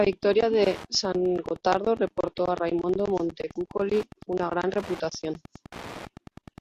victoria de San Gotardo reportó a Raimondo Montecuccoli una gran reputación.